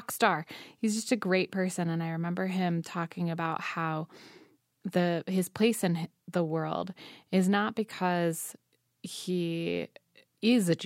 star. He's just a great person, and I remember him talking about how the his place in the world is not because he is a